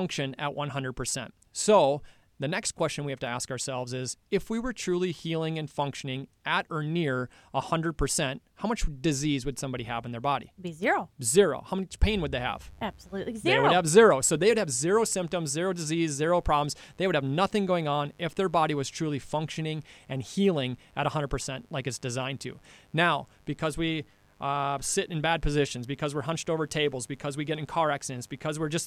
function at 100%. So the next question we have to ask ourselves is if we were truly healing and functioning at or near 100%, how much disease would somebody have in their body? It'd be zero. Zero. How much pain would they have? Absolutely zero. They would have zero. So they would have zero symptoms, zero disease, zero problems. They would have nothing going on if their body was truly functioning and healing at 100% like it's designed to. Now, because we uh, sit in bad positions, because we're hunched over tables, because we get in car accidents, because we're just